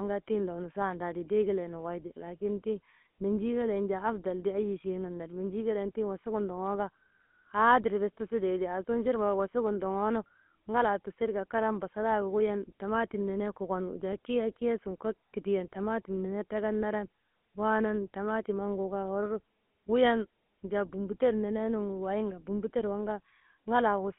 waŋ kaa tiŋ loo nusandaati dee kelee nokoy ti laakin, menjii kelee nu jaa afdal ti tiŋ eyi chey nun ner kaa, menjii kelen tiŋ wasigin ndoŋoonu kaa, haadir bes tusitee ti aasuŋun Churban wasigin ndoŋoonu ŋalaa tusir ka karan basalaayegu wuyan, tamaatim nenee kokon kiya, kiya sun, kok kidiyan tamaatim nenee trakan naran waanan, tamaatim waŋgu kaa hor wuyan, wujaa bumbuter nenee nungu wayin ka bumbuter waŋ kaa ŋalaa